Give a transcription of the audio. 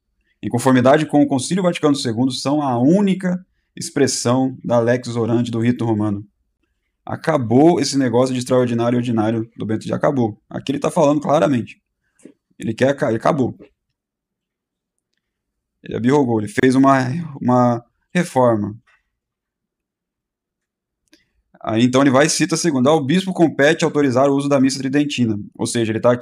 em conformidade com o Concílio Vaticano II, são a única expressão da lex orante do rito romano acabou esse negócio de extraordinário e ordinário do Bento já acabou. Aqui ele está falando claramente. Ele quer ele acabou. Ele abirrogou, ele fez uma, uma reforma. Aí então ele vai e cita a segunda. Ah, o bispo compete autorizar o uso da missa tridentina. Ou seja, ele está aqui,